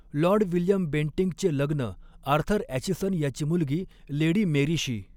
Lord William बेंटिंकचे लग्न Arthur Aitchison याची मुलगी लेडी मेरीशी